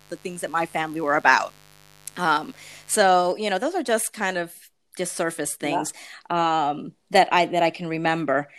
the things that my family were about. Um, so you know, those are just kind of just surface things yeah. um, that I that I can remember,